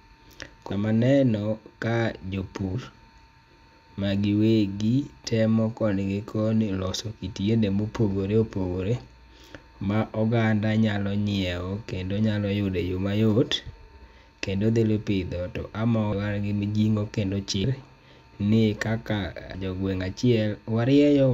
sama aneno ka jopur ma giwegi temo koni gi koni loso kit yiende ma opogore opogore ma oganda nyalo nyiewo kendo nyalo yudo e yo mayot to amor an gi mijing'o kendo chir ni kaka jo gweng' achiel warieyo